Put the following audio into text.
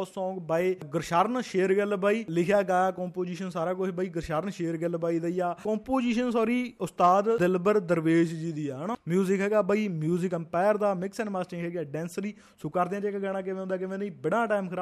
Song ਬਾਈ ਗਰਸ਼ਰਨ ਸ਼ੇਰਗਿੱਲ ਬਾਈ ਲਿਖਿਆ ਗਾਇਆ ਕੰਪੋਜੀਸ਼ਨ ਸਾਰਾ ਕੁਝ ਬਾਈ ਗਰਸ਼ਰਨ ਸ਼ੇਰਗਿੱਲ ਬਾਈ ਦਾ ਹੀ ਆ ਕੰਪੋਜੀਸ਼ਨ ਸੌਰੀ ਉਸਤਾਦ ਦਿਲਬਰ ਦਰਵੇਸ਼ ਜੀ ਦੀ ਆ ਹਨਾ 뮤직 ਹੈਗਾ ਬਾਈ 뮤직 ਅੰਪਾਇਰ ਦਾ ਮਿਕਸ ਐਂਡ ਮਾਸਟਰਿੰਗ ਹੈਗਾ ਡੈਂਸਰੀ ਸੋ ਕਰਦੇ ਆ ਜੇ ਗਾਣਾ ਕਿਵੇਂ ਹੁੰਦਾ ਕਿਵੇਂ ਨਹੀਂ ਬਿਨਾ ਟਾਈਮ ਖਰਾਬ